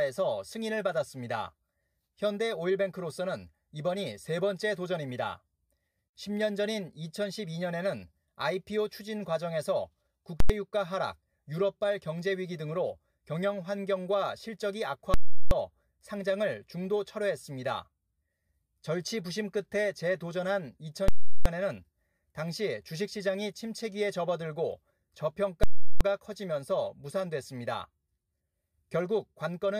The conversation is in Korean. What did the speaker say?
심사에서 승인을 받았습니다. 현대 오일뱅크로서는 이번이 세 번째 도전입니다. 10년 전인 2012년에는 IPO 추진 과정에서 국제유가 하락, 유럽발 경제 위기 등으로 경영 환경과 실적이 악화하면서 상장을 중도 철회했습니다. 절치 부심 끝에 재도전한 2018년에는 당시 주식시장이 침체기에 접어들고 저평가 우려가 커지면서 무산됐습니다. 결국 관건은